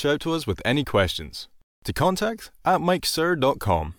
out to us with any questions. To contact at mikeser.com.